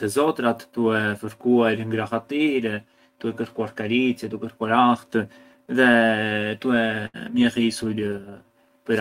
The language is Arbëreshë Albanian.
të zotrat tue fërkuar ngrah atyre, tue kërkuar karicje, tue kërkuar ahtë dhe tue miellisur për